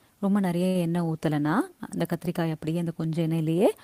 ரொம்ப நிறைய எண்ணெய் ஊற்றலைன்னா அந்த கத்திரிக்காய் அப்படியே அந்த கொஞ்சம் எண்ணெயிலேயே